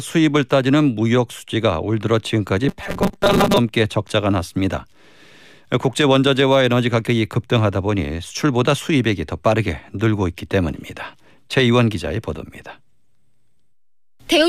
수입을 따지는 무역 수지가 올 들어 지금까지 100억 달러 넘게 적자가 났습니다. 국제 원자재와 에너지 가격이 급등하다 보니 수출보다 수입액이 더 빠르게 늘고 있기 때문입니다. 최이원 기자의 보도입니다.